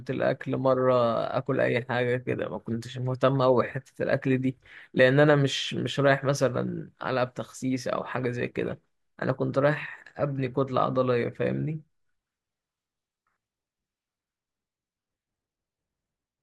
الاكل مره اكل اي حاجه كده ما كنتش مهتم اوي حته الاكل دي لان انا مش مش رايح مثلا العب تخسيس او حاجه زي كده انا كنت رايح ابني كتله عضليه فاهمني